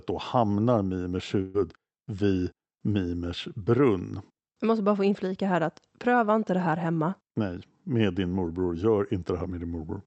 då hamnar Mimers huvud vid Mimers brunn. Jag måste bara få inflika här att pröva inte det här hemma. Nej, med din morbror. Gör inte det här med din morbror.